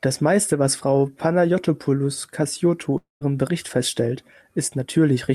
Das meiste, was Frau Panayotopoulos-Cassiotou ihrem Bericht feststellt, ist natürlich